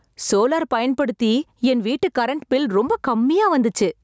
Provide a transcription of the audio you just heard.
Solar பயன்படுத்தி, என் வீட்டு கரென்ட் பில் ரொம்ப கம்மியா வந்துச்சி.